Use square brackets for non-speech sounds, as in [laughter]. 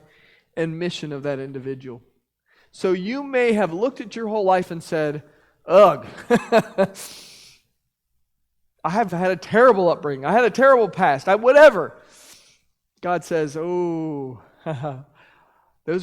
and mission of that individual. So you may have looked at your whole life and said, ugh. [laughs] I have had a terrible upbringing. I had a terrible past. I whatever. God says, "Oh, [laughs] those